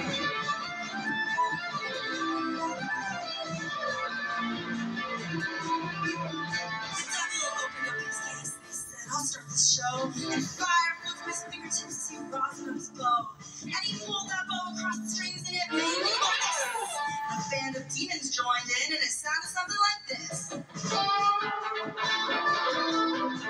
his show. And fire rose from his fingertips as he rocked blow. And he pulled that bow across the street.